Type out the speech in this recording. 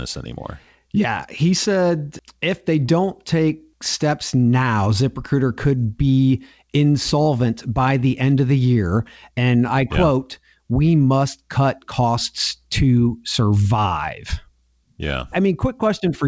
anymore. Yeah. He said if they don't take steps now, ZipRecruiter could be insolvent by the end of the year. And I quote, we must cut costs to survive. Yeah. I mean, quick question for